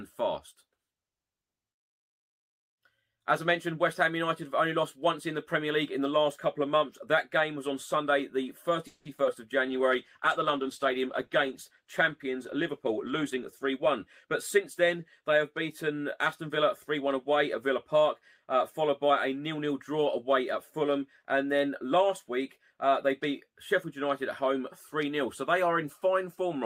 fast. As I mentioned, West Ham United have only lost once in the Premier League in the last couple of months. That game was on Sunday, the 31st of January, at the London Stadium against champions Liverpool, losing 3 1. But since then, they have beaten Aston Villa 3 1 away at Villa Park, uh, followed by a nil-nil draw away at Fulham. And then last week, uh, they beat Sheffield United at home 3 0. So they are in fine form